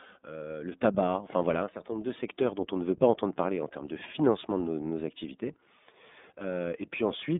le tabac, enfin voilà, un certain nombre de secteurs dont on ne veut pas entendre parler en termes de financement de nos, activités. et puis ensuite,